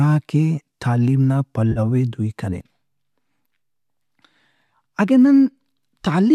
ہرا کہ تعلیم نا پلو ئے دُوئی کریر۔ اگہ نن تعلیم